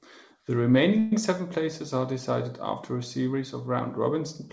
The remaining seven places are decided after a series of round robins and